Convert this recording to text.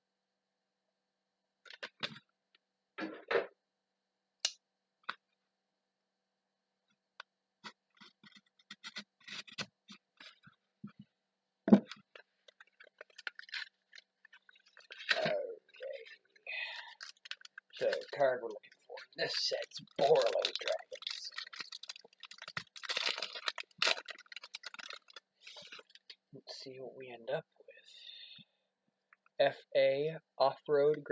Okay. So, card we're looking for. This set's Borreload Dragon. see what we end up with. FA Off-Road